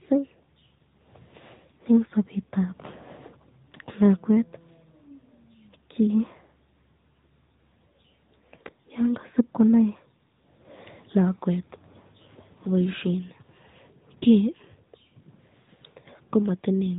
eng sabetab lakelwet kii, yan kasib konai lakwet koboisyen kii